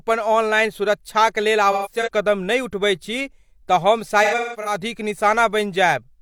अपन ऑनलाइन सुरक्षाक लेल आवश्यक कदम नहि उठबैत छी तँ हम साइबर अपराधीक निशाना बनि जायब।